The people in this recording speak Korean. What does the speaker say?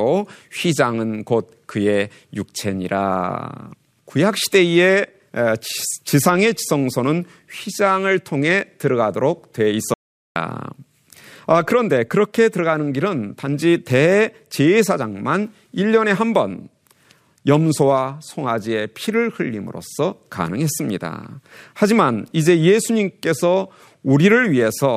휘장은 곧 그의 육체니라. 구약시대의 지상의 지성소는 휘장을 통해 들어가도록 돼 있었습니다. 아, 그런데 그렇게 들어가는 길은 단지 대제사장만 1년에 한 번 염소와 송아지의 피를 흘림으로써 가능했습니다. 하지만 이제 예수님께서 우리를 위해서